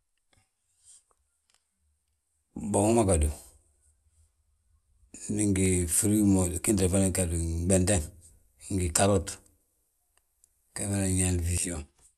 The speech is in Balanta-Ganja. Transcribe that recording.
bogo ma gadu, ngi firiw ma gwentele fana gadu gbenteŋ ngi ggarot, ge fana ̃naani fisiyon.